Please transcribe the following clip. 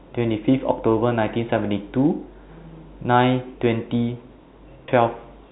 twenty five October nineteen seventy two nine twenty twelve